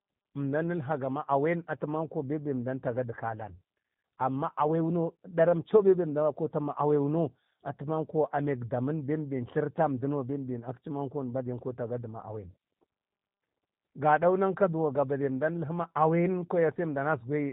əmdan əlhaga ma atəmanko ben əmdan tagago də kalan. Amma awen ɗaramcho bembe əmdan akota ma awenno atəmanko amek taman benbe tlartam ɗano, akchi manko gaden kotagadu ma awen. gaɗau nanka duwon əndan alhu ga bade ma awen kwaya sai əndan asgwegi